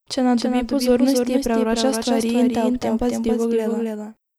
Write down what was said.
Če ne dobi pozornosti, prevrača stvari in te ob tem pazljivo gleda.